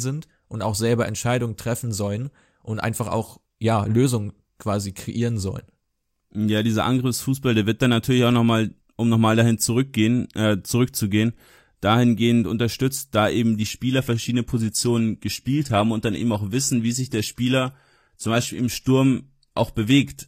sind und auch selber Entscheidungen treffen sollen und einfach auch, ja, Lösungen quasi kreieren sollen. Ja, dieser Angriffsfußball, der wird dann natürlich auch nochmal, um nochmal dahin zurückgehen, äh, zurückzugehen, dahingehend unterstützt, da eben die Spieler verschiedene Positionen gespielt haben und dann eben auch wissen, wie sich der Spieler zum Beispiel im Sturm auch bewegt.